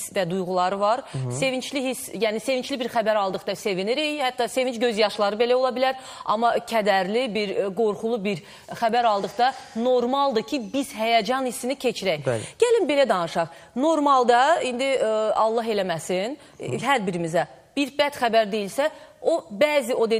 və duyğuları var. Hı -hı. Sevincli hiss, yəni sevincli bir xəbər aldıqda sevinirik, hətta sevinc göz yaşları belə ola bilər, amma kədərli bir, qorxulu bir xəbər aldıqda normaldır ki, biz həyəcan hissini keçirək. Bəli. Gəlin belə danışaq. Normalda indi Allah eləməsin Hı -hı. hər birimizə bir bəd xəbər deyilsə, o bəzi o